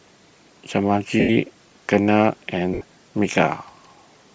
Jehangirr Ketna and Milkha